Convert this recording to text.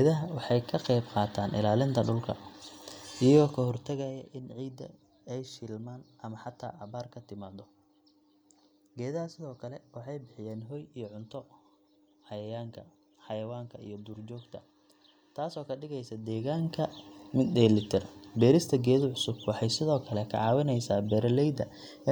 geedaha waxay ka qayb qaataan ilaalinta dhulka, iyagoo ka hortagaya in ciidda ay shilmaan ama xataa abaar ka timaado. Geedaha sidoo kale waxay bixiyaan hoy iyo cunto cayayaanka, xayawaanka iyo duurjoogta, taasoo ka dhigaysa deegaanka mid dheellitiran. Beerista geedo cusub waxay sidoo kale ka caawineysaa beeralayda